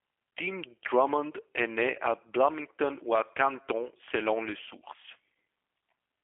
Tim Drummond est né à Bloomington ou à Canton selon les sources.